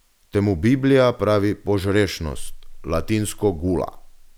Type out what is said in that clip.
Temu Biblija pravi požrešnost, latinsko gula.